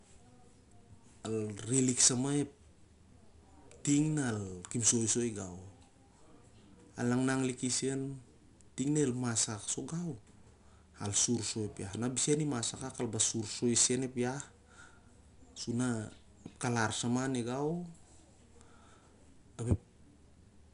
liki sa mah ting na al khep soi- soi- gau. Al nangnang liki sen ting nai mas akak khol gau al sur soi, ep iah. Na bisen, al sur soi sa mah ep iah, sur ep kahlar sa ma an nigau, sur ep